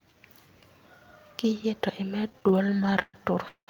Kiyie to imed duol mar tur